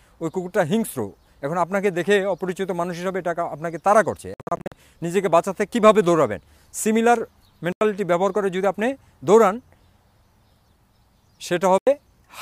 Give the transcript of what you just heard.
ওই কুকুরটা হিংস্র এখন আপনাকে দেখে অপরিচিত মানুষ হিসাবে এটা আপনাকে তাড়া করছে এখন আপনি নিজেকে বাঁচাতে কিভাবে দৌড়াবেন সিমিলার মেন্টালিটি ব্যবহার করে যদি আপনি দৌড়ান সেটা হবে